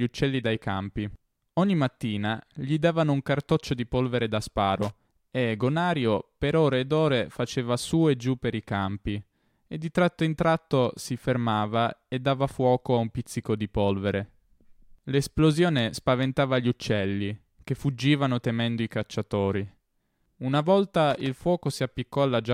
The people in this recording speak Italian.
uccelli dai campi. Ogni mattina gli davano un cartoccio di polvere da sparo e Gonario per ore ed ore faceva su e giù per i campi e di tratto in tratto si fermava e dava fuoco a un pizzico di polvere. L'esplosione spaventava gli uccelli, che fuggivano temendo i cacciatori. Una volta il fuoco si appiccò alla